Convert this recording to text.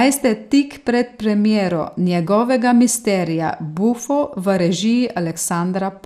ste tik pred premiero njegovega Misterija buffo v režiji Aleksandra